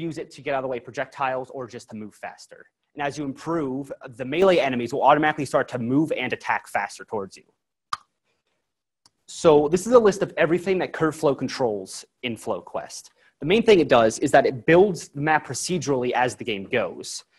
use it to get out of the way projectiles or just to move faster. And as you improve, the melee enemies will automatically start to move and attack faster towards you. So this is a list of everything that Curveflow controls in FlowQuest. The main thing it does is that it builds the map procedurally as the game goes.